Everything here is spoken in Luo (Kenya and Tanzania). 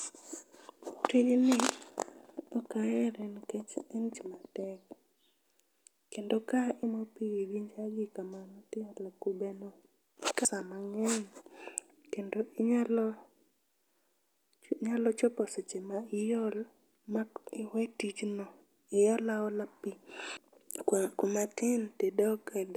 Tijni ok ahere nikech en matek kendo ka ituomo pi gi jage kamano tiolo e kube no, ikawo saa mang'eny. Kendo inyalo nyalo chopo seche ma iol ma iwe tijno, iol aola pi kumatin to idog e